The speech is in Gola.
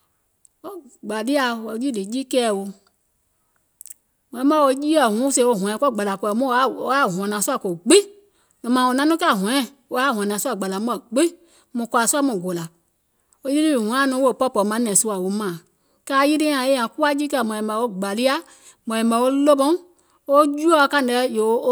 gbȧliȧa wo yìlì jiikɛ̀ɛ wo, mùŋ yɛmɛ̀ wo jiiìɔ huŋ sèè wo hɔ̀ɛ̀ŋ ko gbȧlȧ kɔ̀ì moo wò yaȧ hɔ̀nȧŋ sùȧ ko gbiŋ, nɔ̀ŋ mȧȧŋ wò naŋ nɔŋ kià hɔɛ̀ŋ wò yaȧ hɔ̀nȧŋ sùȧ e gbȧlȧ mɔ̀ɛ̀ gbiŋ, mùŋ kɔ̀ȧ sɔɔ̀ maŋ gòlȧ, wo yilì wii huŋ yaȧ nɔŋ wèè wo pɔ̀ɔ̀pɔ̀ɔ̀ manȧŋ sùȧ wo mȧȧŋ, kɛɛ aŋ yilì nyaŋ kuwa jiikɛ̀ɛ mȧŋ yɛ̀mɛ̀ wo gbȧliȧ, mȧŋ yɛ̀mɛ̀ wo ɗòwouŋ, wo juòɔ kȧìŋ nɛ yèè wo